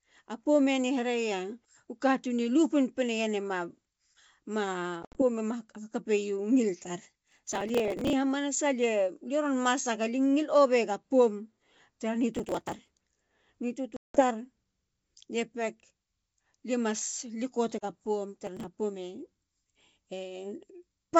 a poum e hereya. u katuni lu pinpineyen. a poum a ma hakapeyiu ngil tar,. sa lie. ni hamanasa. lie ron masak. lie ron ngil ova yega poum tara nitoatoa tar. nitoatoa tar. lie. nitoatoa tar. lie peg. lie mas likotega poum tara tara naha poum e. e